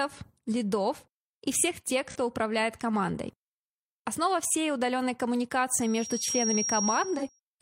лидов и всех тех, кто управляет командой. Основа всей удаленной коммуникации между членами команды –